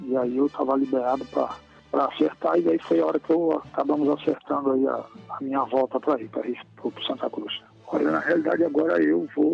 e aí eu estava liberado para para acertar, e daí foi a hora que eu acabamos acertando aí a, a minha volta para ir, para ir para Santa Cruz. Olha, na realidade agora eu